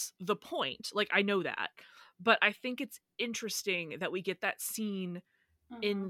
the point. Like I know that. But I think it's interesting that we get that scene uh-huh. in